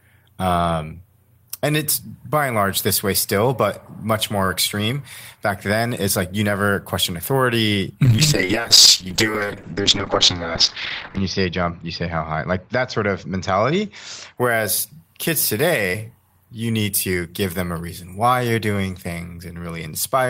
um, and it's by and large this way still, but much more extreme. Back then, it's like you never question authority. Mm-hmm. You say yes, you do it. There's no questions asked. When you say jump, you say how high, like that sort of mentality. Whereas kids today, you need to give them a reason why you're doing things and really inspire